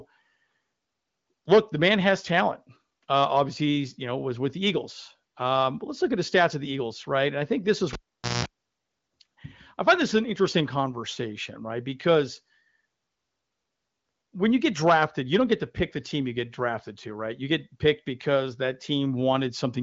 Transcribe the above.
look, the man has talent. Uh, obviously, he's, you know, was with the Eagles. Um, but let's look at the stats of the Eagles, right? And I think this is I find this an interesting conversation, right? Because when you get drafted, you don't get to pick the team you get drafted to, right? You get picked because that team wanted something